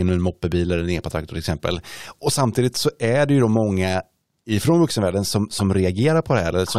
en moppebil eller en epatraktor till exempel. Och samtidigt så är det ju då många ifrån vuxenvärlden som, som reagerar på det här, eller som,